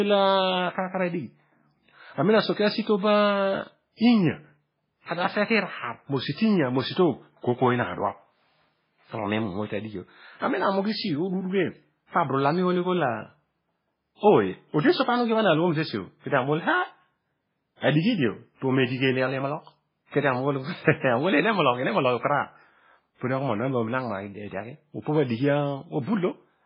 olo akra adighi amen asokia asi to ba annya aseghe tiraar mosi tinya mosi toogh kooy kooy naadua ana miin umu mooy tadighio. Amem ami ughi usi urugheel pa abrubolol ami ighol oiy odi esi opo bha ana ughio ana aloghon esio kedio ami ughol eli adighi dio poomedi igheel regh irol imologh. kedio ami nghol eena emologh ekaraar pedi ighol onon aduna uminagha maghi opodikwa adighi obouolo.